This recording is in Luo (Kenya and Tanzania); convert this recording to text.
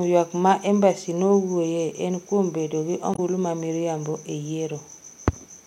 ywak ma embassy nowuoyoe en kuom bedo gi ombulu ma miriambo e yiero.